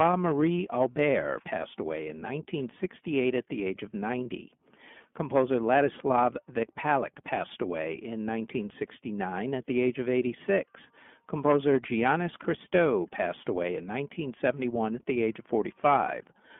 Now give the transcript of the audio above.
Marie Aubert passed away in 1968 at the age of 90. Composer Ladislav Vycpálek passed away in 1969 at the age of 86. Composer Giannis Christou passed away in 1971 at the age of 45.